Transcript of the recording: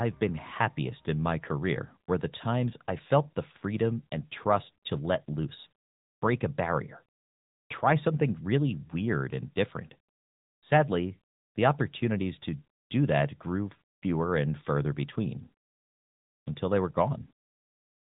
I've been happiest in my career were the times I felt the freedom and trust to let loose, break a barrier, try something really weird and different. Sadly, the opportunities to do that grew fewer and further between until they were gone.